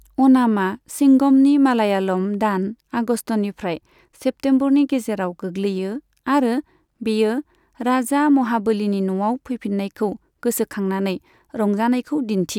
अ'णामा चिंगमनि मालयालम दान, आगस्तनिफ्राय सेप्तेम्बरनि गेजेराव गोग्लैयो आरो बेयो राजा महाबलीनि न'आव फैफिन्नायखौ गोसोखांनानै रंजानायखौ दिन्थियो।